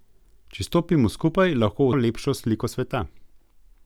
Če stopimo skupaj, lahko lepšo sliko sveta.